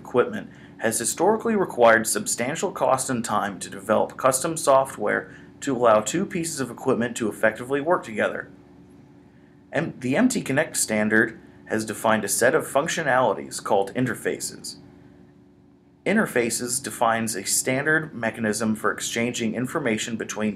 equipment has historically required substantial cost and time to develop custom software to allow two pieces of equipment to effectively work together. the MT Connect standard has defined a set of functionalities called interfaces Interfaces defines a standard mechanism for exchanging information between